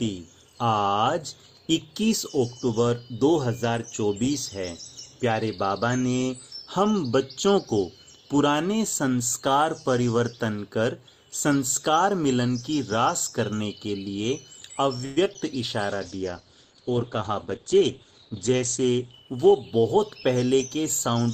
आज 21 अक्टूबर 2024 है प्यारे बाबा ने हम बच्चों को पुराने संस्कार परिवर्तन कर संस्कार मिलन की रास करने के लिए अव्यक्त इशारा दिया और कहा बच्चे जैसे वो बहुत पहले के साउंड